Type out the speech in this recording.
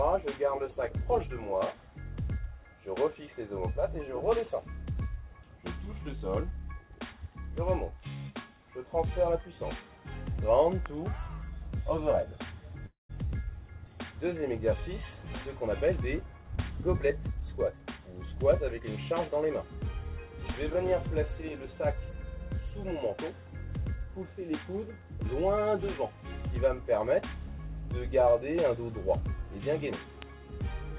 bras, je garde le sac proche de moi, je refixe les omoplates et je redescends. Je touche le sol, je remonte. Je transfère la puissance. Round to overhead. Deuxième exercice, ce qu'on appelle des goblet squats, ou squat avec une charge dans les mains. Je vais venir placer le sac sous mon manteau, pousser les coudes loin devant va me permettre de garder un dos droit et bien gainé.